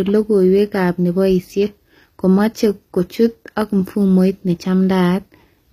logoiwekab neboishee komache kochutke ak mfumoit nechamdaat ,